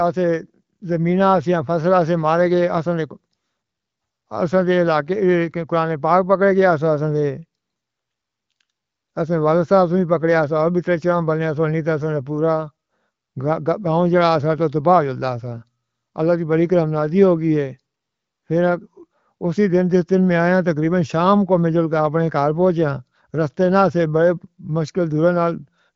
اَسّی زمیناں، فصلاں اَسّی مارے گئے۔ اَسّی نے اَسّی علاقے قرآنِ پکڑ گیا تھا اَسّاں-اَسّاں وجی صاحب پکڑے اَسّاں اور بھی ترےچار بنے تھے۔ نہیں تو اَسّی نے پورا گاں جو آسا تھا، تو طوفان جل رہا تھا۔ اللہ کی بڑی کراماتی ہو گئی ہے۔ پھر اُسی دن، تِس دن میں آیا تقریباً شام کو میں جو اپنے گھر پہنچا راستے میں بڑے مشکل دور نال